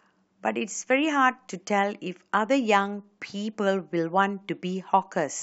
but it's very hard to tell if other young people will want to be hawkers